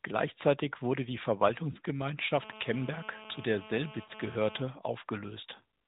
Gleichzeitig wurde die Verwaltungsgemeinschaft Kemberg, zu der Selbitz gehörte, aufgelöst.